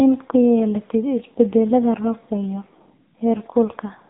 ku yeelatid isbeddellada roobabka iyo heerkulka.